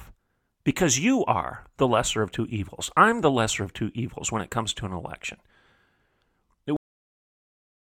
because you are the lesser of two evils. I'm the lesser of two evils when it comes to an election. We responsibility